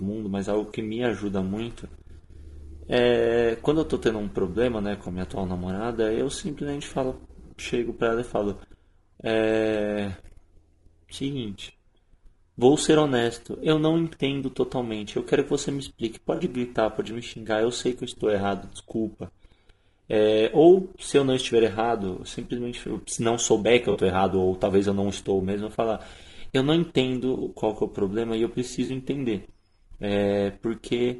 mundo, mas algo que me ajuda muito é quando eu tô tendo um problema, né, com a minha atual namorada, eu simplesmente falo, chego para ela e falo, é seguinte, Vou ser honesto, eu não entendo totalmente. Eu quero que você me explique. Pode gritar, pode me xingar. Eu sei que eu estou errado, desculpa. É, ou se eu não estiver errado, simplesmente se não souber que eu estou errado, ou talvez eu não estou mesmo, eu falar. Eu não entendo qual que é o problema e eu preciso entender. É porque